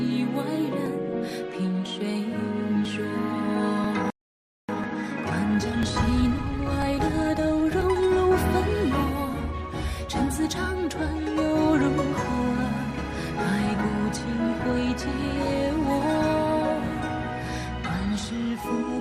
戏外人，凭谁说？关将喜怒哀乐都融入粉墨。请回解我，乱世浮